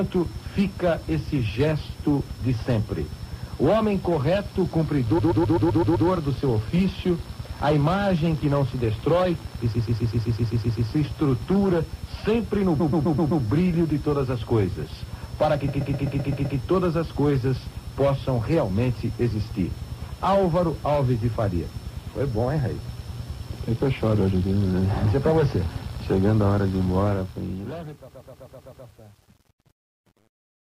fica esse gesto de sempre. O homem correto, cumpridor do seu ofício, a imagem que não se destrói e se estrutura sempre no brilho de todas as coisas, para que todas as coisas possam realmente existir. Álvaro Alves de Faria. Foi bom, hein, Raí? É que eu choro hoje, né? Isso é pra você. Chegando a hora de ir embora, foi... Leve pra França. Com todo prazer,